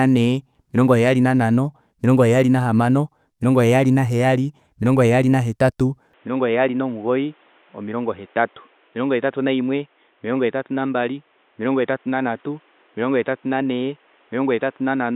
nanhee omilongo heyali nanhano omilongo heyali nahamano omilongo heyali naheyali omilongo heyali nahetatu omilongo heyali nomugoyi omilongo hetatu omilongo hetatu naimwe omilongo hetatu nambali omilongo hetatu nanhatu omilongo hetatu nanhee omilongo hetatu nanhano